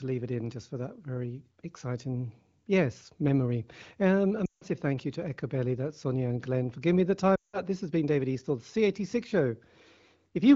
to leave it in just for that very exciting, yes, memory. Um, a massive thank you to Echobelly, that's Sonya and Glenn, for giving me the time This has been David Eastaugh, the C86 show. If you